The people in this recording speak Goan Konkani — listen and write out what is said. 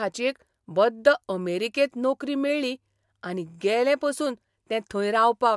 भाचयेक बद्द अमेरिकेंत नोकरी मेळ्ळी आनी गेलें पासून तें थंय रावपाक.